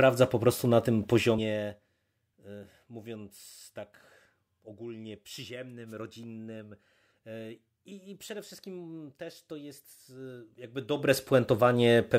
sprawdza po prostu na tym poziomie, y, mówiąc tak ogólnie przyziemnym, rodzinnym. Y, I przede wszystkim też to jest jakby dobre spuentowanie